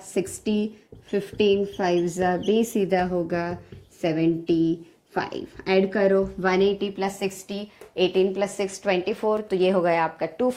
sixty fifteen Faiza भी सीधा होगा सेवेंटी फाइव ऐड करो one eighty plus sixty eighteen plus six twenty four तो ये हो गया आपका टू